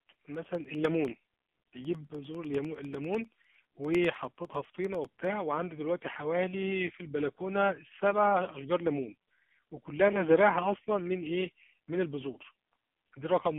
مثلا الليمون تجيب بذور الليمو- الليمون وحطيتها في طينة وبتاع وعندي دلوقتي حوالي في البلكونة سبع أشجار ليمون وكلها انا زارعها اصلا من ايه من البذور دي رقم